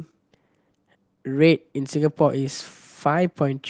rate in Singapore is five point